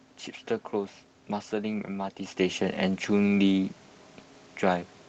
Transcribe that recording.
Chepstow Close Marsiling M R T Station and Soon Lee Drive